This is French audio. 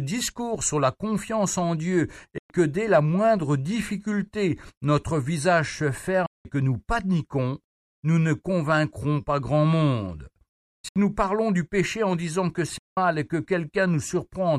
discours sur la confiance en Dieu que dès la moindre difficulté notre visage se ferme que nous paniquons, nous ne convaincrons pas grand monde. Si nous parlons du péché en disant que c'est mal et que quelqu'un nous surprend en